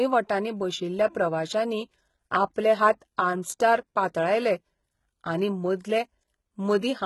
वटांनी बशिल्ल्या प्रवाशांनी आपले हात आर्मरॅस्टार पातळायले आनी मदले मदीं